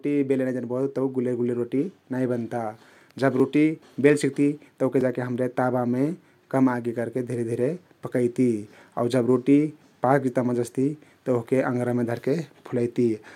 बेले नाई जन्बो तउ गुलेर गुलेर रोटी नाई बन्ता । जाब रोटी बेलसिक्ती तउके जाके हम्रे ताबामे कम आगी करके धिरे धिर पकैती आउ जब रोटी पाकजिता मजासति तउ ओहके अङ्गरामे धरके फुलैती